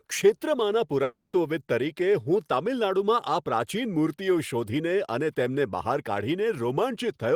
ક્ષેત્રમાંના પુરાતત્વવિદ્ તરીકે, હું તમિલનાડુમાં આ પ્રાચીન મૂર્તિઓ શોધીને અને તેમને બહાર કાઢીને રોમાંચિત થયો